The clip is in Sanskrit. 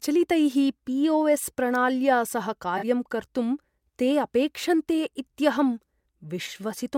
अप्रचलितैः पी.ओ.एस्. प्रणाल्या सह कार्यं कर्तुं ते अपेक्षन्ते इत्यहं विश्वसितुं